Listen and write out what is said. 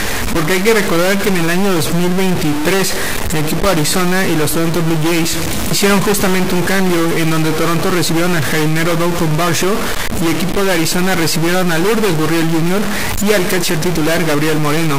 porque hay que recordar que en el año 2023 el equipo de Arizona y los Toronto Blue Jays hicieron justamente un cambio en donde Toronto recibieron al jardinero Dalton Barshow y equipo de Arizona recibieron a Lourdes Gurriel Jr. y al catcher titular Gabriel Moreno.